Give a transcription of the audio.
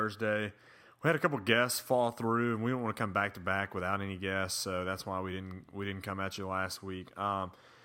Thursday, we had a couple guests fall through, and we didn't want to come back to back without any guests, so that's why we didn't we didn't come at you last week. Um,